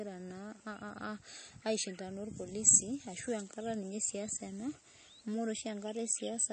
naa aishindana orpolisi, ashu enkata ninye esiasa ena, amu ore oshi enkata esiasa